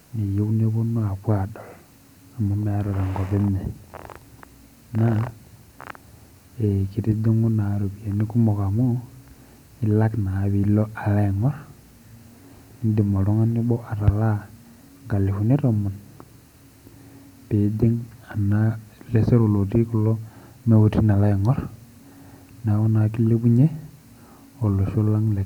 eyieu neponu adol amu meeta tenkop enye na kitijingu ropiyani kumok amu ilak na pilo aingir idim oltungani obo atalaa nkalifuni tomon pining eleseri ormeuti alo adol neaku na kilepunye olosho lang le